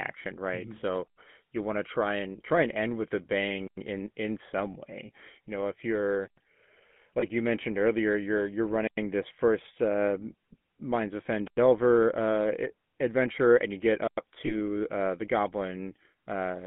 action right mm-hmm. so you want to try and try and end with a bang in in some way you know if you're like you mentioned earlier you're you're running this first uh minds of Phandelver uh adventure and you get up to uh the goblin uh,